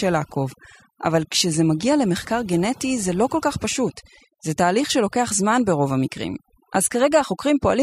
לעקוב. אבל כשזה מגיע למחקר גנטי זה לא כל כך פשוט. זה תהליך שלוקח זמן ברוב המקרים. אז כרגע החוקרים פועלים